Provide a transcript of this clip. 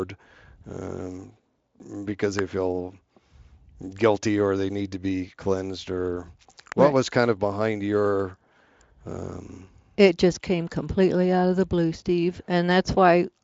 um, because they feel guilty or they need to be cleansed or what right. was kind of behind your um, it just came completely out of the blue, Steve. And that's why